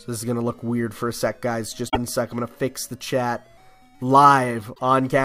So this is gonna look weird for a sec, guys. Just one sec. I'm gonna fix the chat live on